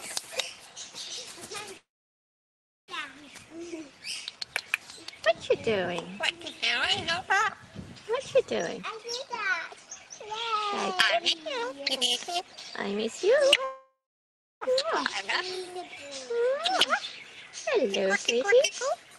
you doing? What you doing, Nova? What you doing? I see that. I miss you. I miss you. I miss you. Hello, sweetie.